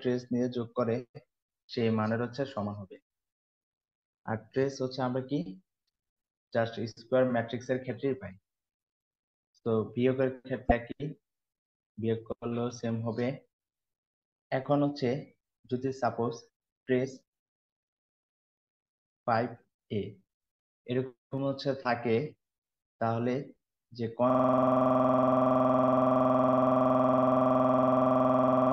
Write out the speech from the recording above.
trace নিয়ে যোগ করে সেই মানের হচ্ছে সমান হবে আর ট্রেস হচ্ছে আমরা কি জাস্ট স্কোয়ার ম্যাট্রিক্সের ক্ষেত্রেই পাই তো বিয়োগের ক্ষেত্রে একই বিয়োগ করলেও সেম হবে এখন হচ্ছে যদি সাপোজ ট্রেস এরকম হচ্ছে থাকে তাহলে যে